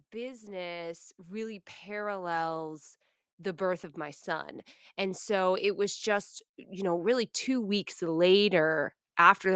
business really parallels the birth of my son. And so it was just, you know, really two weeks later after his